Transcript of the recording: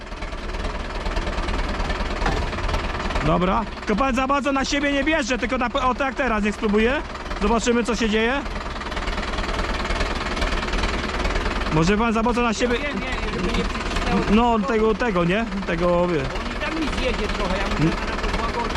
Dobra. Tylko pan za bardzo na siebie nie bierze, tylko na, o tak teraz niech spróbuję. Zobaczymy co się dzieje. Może pan za bardzo na siebie... Nie, nie, nie, nie. No tego, tego, nie? Tego wie. On i tak mi zjedzie trochę, ja muszę na podłogę